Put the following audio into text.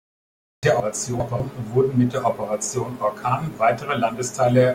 Militäroperation wurden mit der Operation Orkan weitere Landesteile